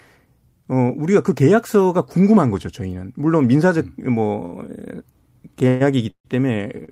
어 우리가 그 계약서가 궁금한 거죠, 저희는. 물론 민사적 음. 뭐 계약이기 때문에